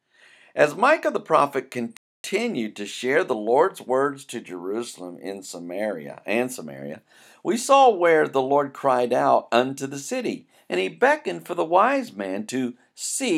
As Micah the prophet continued to share the Lord's words to Jerusalem in Samaria and Samaria, we saw where the Lord cried out unto the city, and he beckoned for the wise man to see